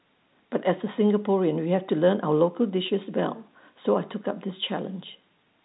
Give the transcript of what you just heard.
but as A Singaporean we have to learn our local dishes well so I took up this challenge